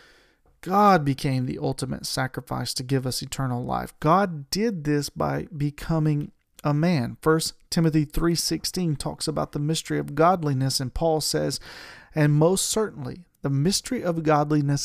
God became the ultimate sacrifice to give us eternal life. God did this by becoming a man. 1 Timothy 3:16 talks about the mystery of godliness and Paul says, "And most certainly, the mystery of godliness